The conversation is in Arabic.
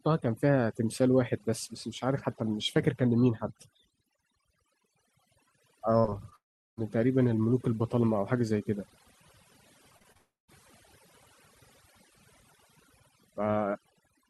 كان فيها تمثال واحد بس بس مش عارف حتى مش فاكر كان لمين حتى اه من تقريبا الملوك البطالمة او حاجه زي كده ف...